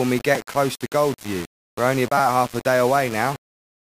when we get close to Goldview. We're only about half a day away now.